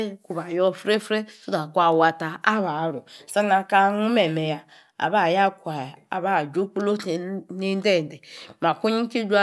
ku ba yoor fre fre so that kung waa ta ba ruu sani aka gung meme ya aba ya akun abaju ikplo inneinde ende. Maku nyi ki